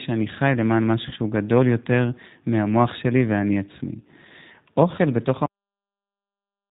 שאני חי למען משהו שהוא גדול יותר מהמוח שלי ואני עצמי. אוכל בתוך